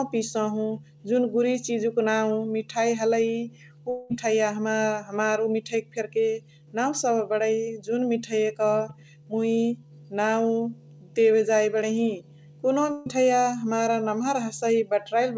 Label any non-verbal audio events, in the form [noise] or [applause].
पिसाहु । जुन गुरिह चिजुक नाउ मिठै हलइ । मिठैया [unintelligible] हमार उ मिठैक फेरके नाउ सबह बणइ जुन मिठैक मुइ नाउ देवे जाइ बणही । कुनुहु मिठैया हमार नमहर हसइ, बटराइली